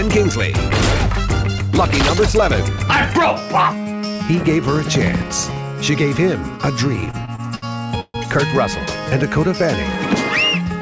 Ben Kingsley. Lucky number Slevin. I'm broke, Pop! He gave her a chance. She gave him a dream. Kurt Russell and Dakota Fanning.